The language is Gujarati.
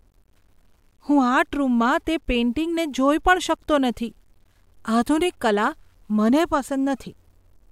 હું આર્ટ રૂમમાં તે પેઈન્ટિંગને જોઈ પણ શકતો નથી, આધુનિક કલા મને પસંદ નથી.